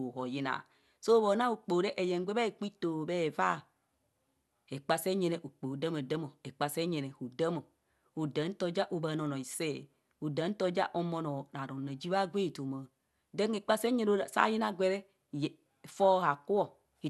hoyina. So mo naa okpoho re, eyeng gwe ibhakpito bhevaa hekpa senjene okpoho odaamadam, hekpa senjene ho daam o. odam nto ja obhanaa noo hisee, odam nto ja ohumo rarum ra ji bha gwo etoma. hekpa sen jene ara sayina gwere foo haku